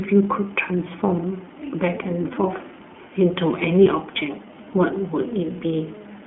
you could transform back and forth into any object what would it be